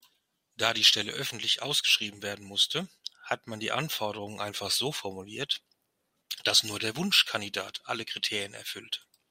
Da die Stelle öffentlich ausgeschrieben werden musste, hat man die Anforderungen einfach so formuliert, dass nur der Wunschkandidat alle Kriterien erfüllte.